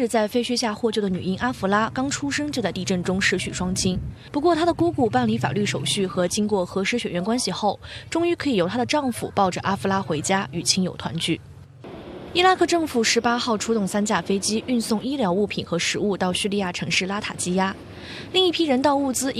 日在废墟下获救的女婴阿弗拉刚出生就在地震中失去双亲。不过，她的姑姑办理法律手续和经过核实血缘关系后，终于可以由她的丈夫抱着阿弗拉回家与亲友团聚。伊拉克政府十八号出动三架飞机运送医疗物品和食物到叙利亚城市拉塔基亚。另一批人道物资也